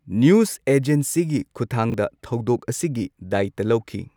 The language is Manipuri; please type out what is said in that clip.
ꯅ꯭ꯌꯨꯖ ꯑꯦꯖꯦꯟꯁꯤꯒꯤ ꯈꯨꯠꯊꯥꯡꯗ ꯊꯧꯗꯣꯛ ꯑꯁꯤꯒꯤ ꯗꯥꯢꯠꯇ ꯂꯧꯈꯤ꯫